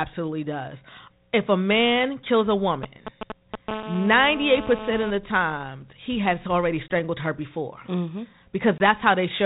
absolutely does. If a man kills a woman, 98% of the times he has already strangled her before mm-hmm. because that's how they show